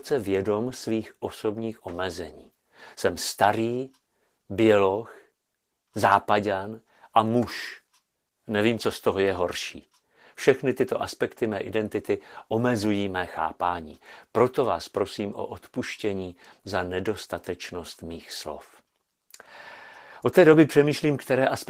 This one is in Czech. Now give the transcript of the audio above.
vědom svých osobních omezení. Jsem starý, běloch, západan a muž. Nevím, co z toho je horší. Všechny tyto aspekty mé identity omezují mé chápání. Proto vás prosím o odpuštění za nedostatečnost mých slov. Od té doby přemýšlím, které